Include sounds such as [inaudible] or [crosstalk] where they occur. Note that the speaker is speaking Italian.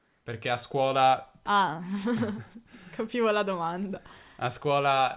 Perché a scuola Ah, [laughs] capivo la domanda. A scuola